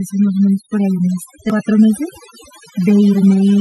más o menos por ahí unos cuatro meses, de irme